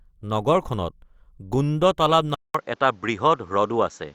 নগৰখনত গোণ্ড তালাব নামৰ এটা বৃহৎ হ্ৰদো আছে।